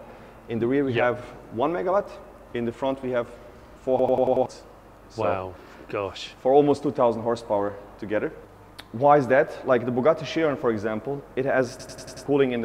In the rear we have one megawatt. In the front we have 400 kilowatts. So wow, gosh. For almost 2,000 horsepower together. Why is that? Like the Bugatti Chiron, for example, it has cooling in the